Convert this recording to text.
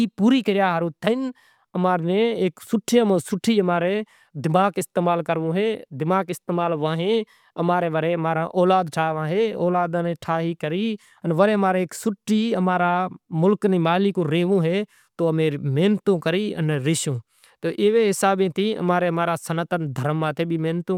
پوری کریا ہاروں سوٹھی ماں سوٹھی دماغ استعمال کرنڑو اے۔ پانڑی وری برتن میں راکھو وری روٹلا گھڑو وری سوکرا اشکول زائیں تو ناشتو کرے۔ واٹرے زایاں کوئی سہیلی آوے تو کچہری کرنڑ مٹی زاواں، کوئی ٹی وی بھی زوئاں، کوئی موبائیل سے تو تھوڑا گھنڑا ٹیم پاس کراں، رات پڑے تو